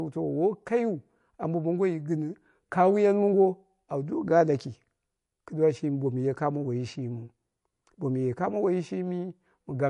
to woikaiyu ambu mongoi gɨn kaghiyan mongo au ga la kindi ƙiduwa kɨshimi boku kamo woiyi shimiu boku ye kamo woyi shimi mɨ gamu